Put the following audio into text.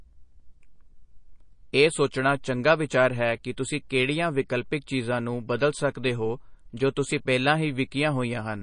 ਇਹ ਸੋਚਣਾ ਚੰਗਾ ਵਿਚਾਰ ਹੈ ਕਿ ਤੁਸੀਂ ਕਿਹੜੀਆਂ ਵਿਕਲਪਿਕ ਚੀਜ਼ਾਂ ਨੂੰ ਬਦਲ ਸਕਦੇ ਹੋ ਜੋ ਤੁਸੀਂ ਪਹਿਲਾਂ ਹੀ ਵਿਕੀਆਂ ਹੋਈਆਂ ਹਨ।